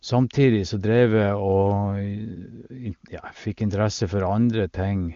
Samtidig så drev jeg og, int ja, jeg fikk interesse for andre ting.